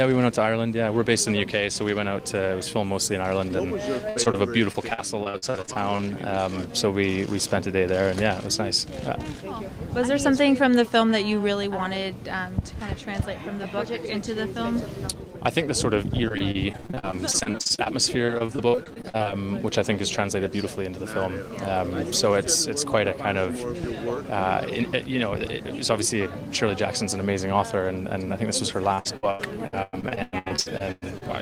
we went out to Ireland. Yeah, we're based in the UK, so we went out to, it was filmed mostly in Ireland and had sort of a beautiful castle outside of town. Um, so we, we spent a day there and yeah, it was nice. Yeah. Was there something from the film that you really wanted um, to kind of translate from the book into the film? I think the sort of eerie um, sense atmosphere of the book, um, which I think is translated beautifully into the film. Um, so it's it's quite a kind of, uh, in, you know, it's obviously Shirley Jackson's an amazing author, and, and I think this was her last book, um, and, and